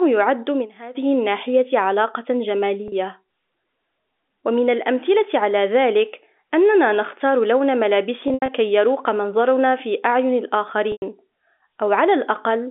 يعد من هذه الناحية علاقة جمالية. ومن الأمثلة على ذلك أننا نختار لون ملابسنا كي يروق منظرنا في أعين الآخرين، أو على الأقل